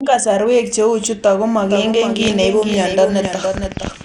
Eng' kasarwek cheu chutok ko makingen kiy neipu miondo nitok